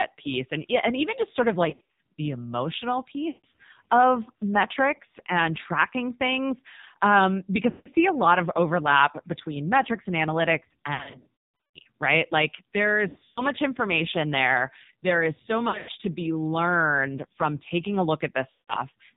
piece and and even just sort of like the emotional piece of metrics and tracking things um, because see a lot of overlap between metrics and analytics and money right like there is so much information there there is so much to be learned from taking a look at this stuff